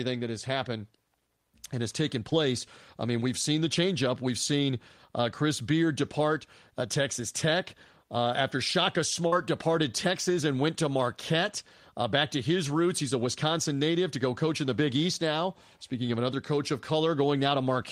everything that has happened and has taken place. I mean, we've seen the changeup. We've seen uh, Chris Beard depart uh, Texas Tech. Uh, after Shaka Smart departed Texas and went to Marquette, uh, back to his roots, he's a Wisconsin native to go coach in the Big East now. Speaking of another coach of color going now to Marquette.